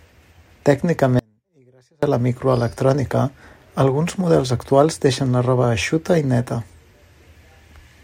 Tècnicament, a la microelectrònica, alguns models actuals deixen la roba eixuta i neta.